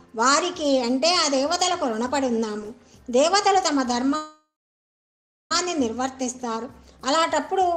వారికి అంటే ఆ దేవతలకు రుణపడి ఉన్నాము దేవతలు తమ ధర్మాన్ని నిర్వర్తిస్తారు అలాంటప్పుడు